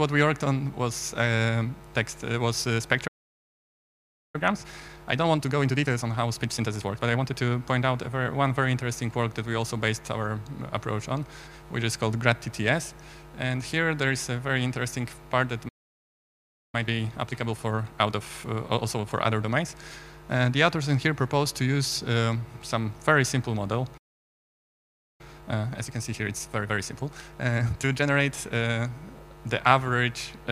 what we worked on was text, was spectrograms. I don't want to go into details on how speech synthesis works, but I wanted to point out very, one very interesting work that we also based our approach on, which is called GradTTS. And here there is a very interesting part that might be applicable for out of uh, also for other domains. And uh, the authors in here propose to use uh, some very simple model. Uh, as you can see here, it's very, very simple, uh, to generate the average